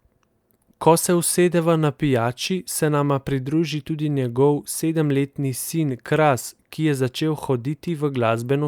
Ko se usedeva na pijači, se nama pridruži tudi njegov sedemletni sin Kras, ki je začel hoditi v glasbeno